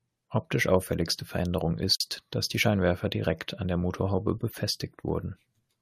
Optisch auffälligste Veränderung ist, dass die Scheinwerfer direkt an der Motorhaube befestigt wurden.